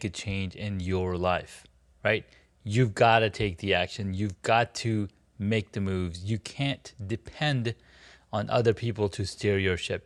a change in your life, right? You've got to take the action. You've got to make the moves. You can't depend on other people to steer your ship.